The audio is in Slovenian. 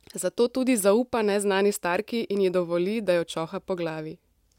Zato tudi zaupa neznani starki in ji dovoli, da jo čoha po glavi.